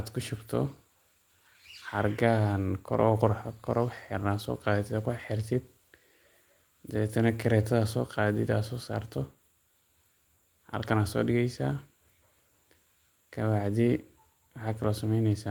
kushubtid xargaahan oo kor ogu xiraan aad so qaadatid ad kuxirxirtid debadhetena kareeto ad so qaadatid aad so saarto halkan aya so diigeysa kabacdi waaxa kale oo sameyniysa